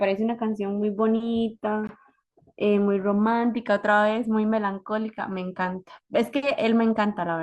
parece una canción muy bonita, eh, muy romántica, otra vez muy melancólica, me encanta. Es que él me encanta, la